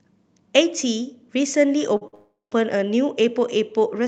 Attie recently opened a new Epok Epok